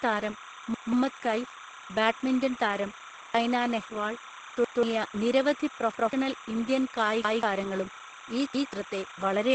താരം മുഹമ്മദ് കൈഫ്, ബാഡ്മിന്റൺ താരം സൈന നെഹ്‌വാൾ തുടങ്ങിയ നിരവധി പ്രൊഫഷണൽ ഇന്ത്യൻ കായിക താരങ്ങളും ഈ ചിത്രത്തെ